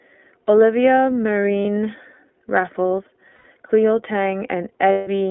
Olivia Mariamne Raffles Cleo Thang and Edwy